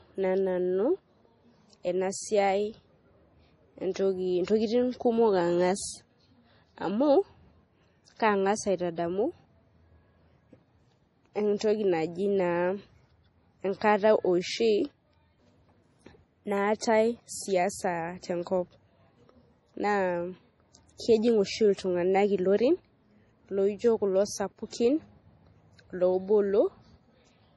na nanu enasiai ntokitin kumok angas amu kangas aitadamu entoki naji rnkata oshi naatae siasa tenkop na kejing oshi ltunganak irorin laijjo kulo sapukin lobolo